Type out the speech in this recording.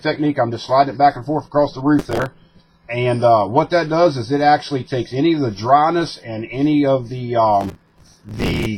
technique. I'm just sliding it back and forth across the roof there. And uh, what that does is it actually takes any of the dryness and any of the um, the